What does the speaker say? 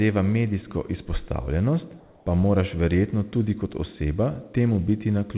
zadeva medijsko izpostavljenost, pa moraš verjetno tudi kot oseba temu biti